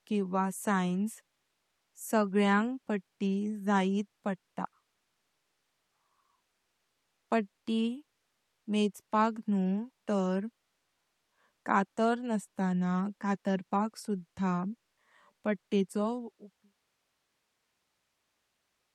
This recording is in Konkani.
किवा सायन्स सगळ्यान पाट्टी जायीत पडता फकय मेजपाक ण्हु तर कातर नसताना कर्तर्पाक सुधा पत्तेचो उपयोग जाता।